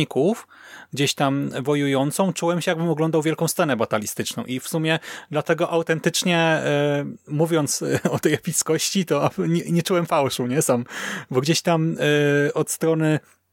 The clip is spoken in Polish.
wojowników gdzieś tam wojującą, czułem się jakbym oglądał wielką scenę batalistyczną i w sumie dlatego autentycznie e, mówiąc e, o tej epickości, to nie, nie czułem fałszu, nie sam, bo gdzieś tam od strony